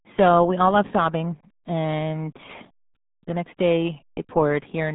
So we all left sobbing. And the next day it poured here in